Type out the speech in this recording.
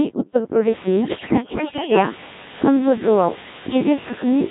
उत्तर प्रदेशनि मोनसे जिल्ला स'नभद्रआव गेदेर थाखोनि